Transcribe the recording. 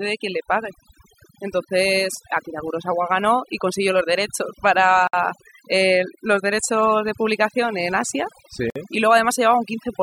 de quién le pague. Entonces, Akira Kurosawa ganó y consiguió los derechos para eh, los derechos de publicación en Asia. Y luego además se llevaba un